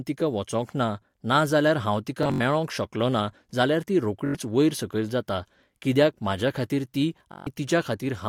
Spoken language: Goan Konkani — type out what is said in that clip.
तिका वचोंकना नाजाल्यार हांव तिका मेळोंक शकलोना जाल्यार ती रोखडीच वयर सकयल जाता, कित्याक म्हाज्या खातीर ती तिच्या खातीर